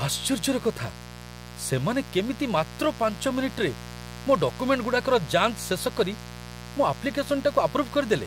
ଆଶ୍ଚର୍ଯ୍ୟର କଥା, ସେମାନେ କେମିତି ମାତ୍ର ୫ ମିନିଟ୍‌ରେ ମୋ' ଡକୁମେଣ୍ଟ୍‌ଗୁଡ଼ାକର ଯାଞ୍ଚ ଶେଷକରି ମୋ' ଆପ୍ଲିକେସନ୍‌‌ଟାକୁ ଆପ୍ରୁଭ୍‌ କରିଦେଲେ!